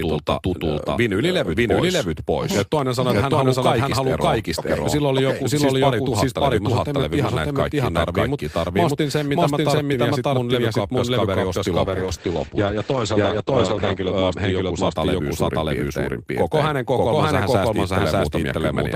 tota, tutulta vinylilevyt pois Mm-hmm. Ja toinen sanoi, että hän haluaa kaikista eroon. Okay. Ja silloin oli joku, siis pari tuhatta levyä. Mä sanoin, että en nyt ihan näitä kaikkia tarvii, mutta mä ostin sen, mitä mä tarttin ja sitten mun levykaappiaskaveri osti loput. Ja, ja toiselta ö, henkilöt mä ostin joku sata levyä suurin piirtein. Koko hänen kokoelmansa hän säästi itselleen muutamia kymmeniä.